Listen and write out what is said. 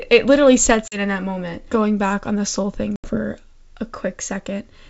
it literally sets in that moment. Going back on the soul thing for a quick second,